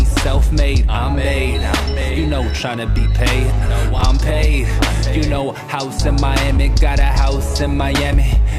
self made. I'm made. You trying to be paid. I'm paid. You know, house in Miami, got a house in Miami.